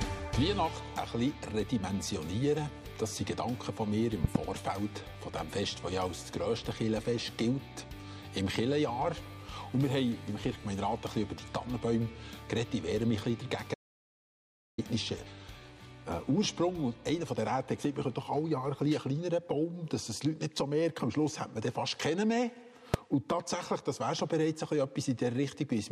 Weihnachten ein bisschen redimensionieren. Das sind Gedanken von mir im Vorfeld von dem Fest, das ja als das grösste Kirchenfest gilt, im Kirchenjahr. Und wir haben im Kirchgemeinderat ein bisschen über die Tannenbäume geredet. Ich wehre mich ein bisschen dagegen, heidnischen äh, Ursprung. Und einer von den Räten hat gesagt, wir können doch alle Jahre ein einen kleineren Baum, dass das die Leute nicht so merken. Am Schluss hat man den fast keinen mehr. Und tatsächlich, das wäre schon bereits etwas in der Richtung, wie es